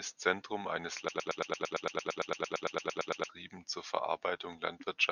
ist Zentrum eines Betrieben zur Verarbeitung landwirtschaftlicher